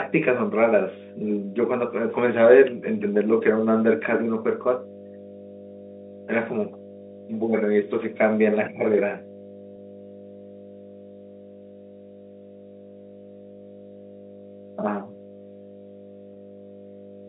tácticas son raras. Yo cuando co- comencé a ver, entender lo que era un undercut y un uppercut, era como, bueno, ¿y esto que cambia en la carrera? Ah,